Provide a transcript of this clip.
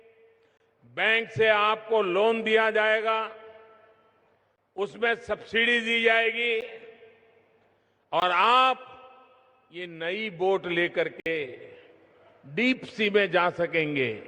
bank से आपको loan दिया जाएगा उसमें सब्सिडी दी जाएगी और आप ये नई बोट लेकर के डीप सी में जा सकेंगे